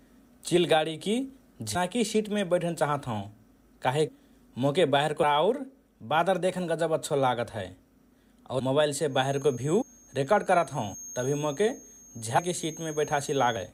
चिलगाडीकि झ्याल घेनाकि सिटमे बैठन चाहत हओं काहिकी मोके बाहेरको और बादर देखन गजब अच्छो लागत हए । और मोबइलसे बाहेरको भिउ रेकर्ड करत हओं तभि मोके झ्याल घेनाकि सिटमे बैठासि लागत हए ।